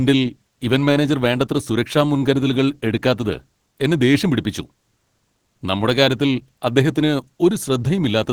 ഇവന്റിൽ event manager വേണ്ടത്ര സുരക്ഷാ മുൻകരുതലുകൾ എടുക്കാത്തത് എന്നെ ദേഷ്യം പിടിപ്പിച്ചു . നമ്മുടെ കാര്യത്തിൽ അദ്ദേഹത്തിന് ഒരു ശ്രദ്ധയും ഇല്ലാത്തത്